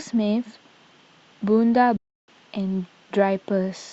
Smith Bundaberg and Drypers